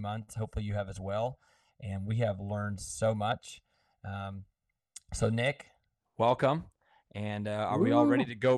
months. Hopefully, you have as well. And we have learned so much. Um, so, Nick, welcome. And uh, are Ooh. we all ready to go